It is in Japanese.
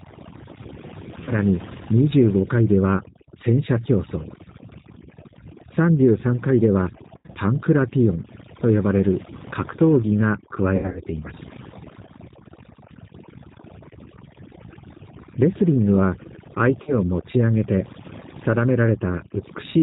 さらに25回では戦車競争33回ではパンクラティオンと呼ばれる格闘技が加えられていますレスリングは相手を持ち上げて定められた美し